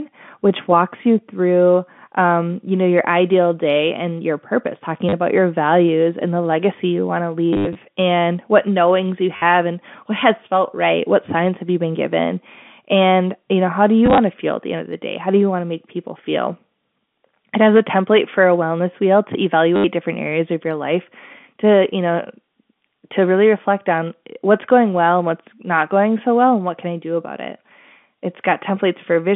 which walks you through um, you know, your ideal day and your purpose, talking about your values and the legacy you want to leave and what knowings you have and what has felt right, what signs have you been given, and, you know, how do you want to feel at the end of the day? How do you want to make people feel? It has a template for a wellness wheel to evaluate different areas of your life to, you know, to really reflect on what's going well and what's not going so well and what can I do about it. It's got templates for